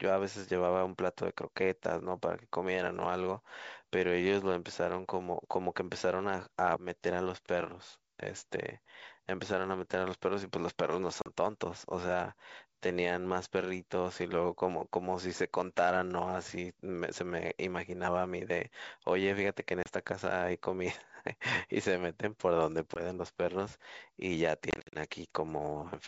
yo a veces llevaba un plato de croquetas, ¿no? Para que comieran o algo, pero ellos lo empezaron como, como que empezaron a, a meter a los perros. Este, empezaron a meter a los perros y pues los perros no son tontos, o sea, tenían más perritos y luego como, como si se contaran, ¿no? Así me- se me imaginaba a mí de, oye, fíjate que en esta casa hay comida y se meten por donde pueden los perros y ya tienen aquí como